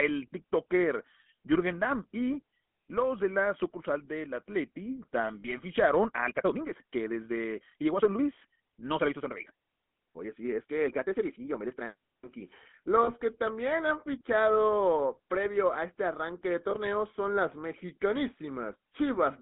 el TikToker Jürgen Damm y los de la sucursal del Atleti también ficharon al Cata Domínguez, que desde que llegó a San Luis no se le ha visto sonreír. Oye, sí, es que el Cata es seriecillo, tranqui. Los que también han fichado previo a este arranque de torneo son las mexicanísimas Chivas